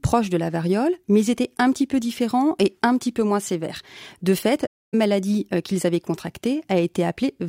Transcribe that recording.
proches de la variole, mais ils étaient un petit peu différents et un petit peu moins sévères. De fait, maladie euh, qu'ils avaient contractée a été appelée